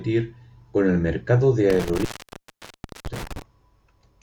competir con el mercado de